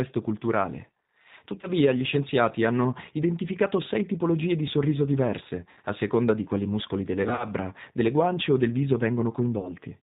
culturale. Tuttavia gli scienziati hanno identificato sei tipologie di sorriso diverse, a seconda di quali muscoli delle labbra, delle guance o del viso vengono coinvolti.